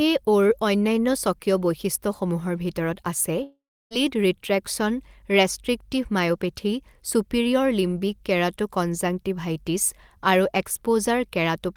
টিএঅ'ৰ অন্যান্য স্বকীয় বৈশিষ্ট্যসমূহৰ ভিতৰত আছে lid retraction, restrictive myopathy, superior limbic keratoconjunctivitis আৰু এক্সপ'জাৰ কেৰাট'পেথী।